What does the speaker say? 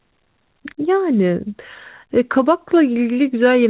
Yani e, kabakla ilgili güzel